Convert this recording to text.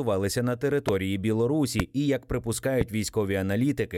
облаштувалися на території Білорусі і, як припускають військові аналітики,